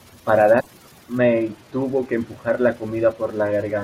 Para darle May tuvo que empujar la comida por la garganta.